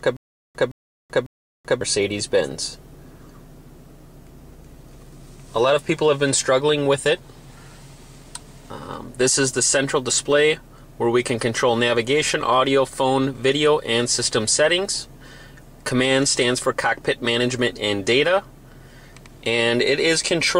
Mercedes-Benz. A lot of people have been struggling with it. Um, this is the central display where we can control navigation, audio, phone, video, and system settings. Comand stands for cockpit management and data. And it is